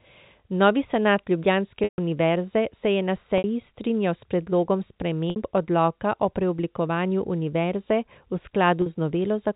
Novi senat ljubljanske univerze se je na seji strinjal s predlogom sprememb odloka o preoblikovanju univerze v skladu z novelo